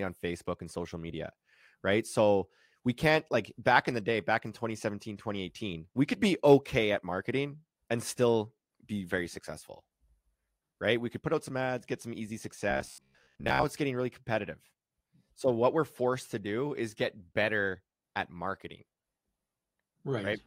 on Facebook and social media, right? So we can't like back in the day, back in 2017, 2018, we could be okay at marketing and still be very successful, right? We could put out some ads, get some easy success. Now it's getting really competitive. So what we're forced to do is get better at marketing. Right. right?